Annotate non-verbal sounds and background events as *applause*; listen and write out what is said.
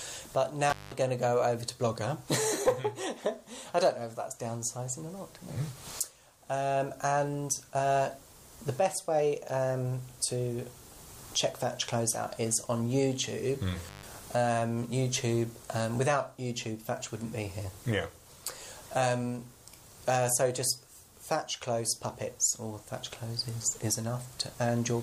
But now going to go over to Blogger. *laughs* Mm-hmm. I don't know if that's downsizing or not. Um, and uh, the best way um, to check Thatch out is on YouTube. Mm. Um, YouTube, um, without YouTube, Thatch wouldn't be here. Yeah. Um, uh, so just Thatch Close Puppets or Thatch Close is, is enough, to, and you'll